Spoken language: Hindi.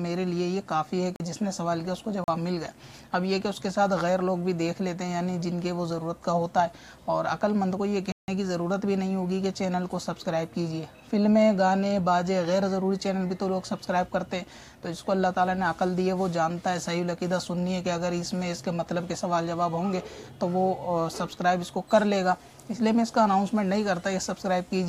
मेरे लिए ये काफ़ी है कि जिसने सवाल किया उसको जवाब मिल गया अब ये कि उसके साथ गैर लोग भी देख लेते हैं यानी जिनके वो ज़रूरत का होता है और अक्लमंद को ये कहने की ज़रूरत भी नहीं होगी कि चैनल को सब्सक्राइब कीजिए फिल्में गाने बाजे गैर ज़रूरी चैनल भी तो लोग सब्सक्राइब करते हैं तो इसको अल्लाह ताला ने अकल दी है वो जानता है सही लकीदा सुननी है कि अगर इसमें इसके मतलब के सवाल जवाब होंगे तो वो सब्सक्राइब इसको कर लेगा इसलिए मैं इसका अनाउंसमेंट नहीं करता कि सब्सक्राइब कीजिए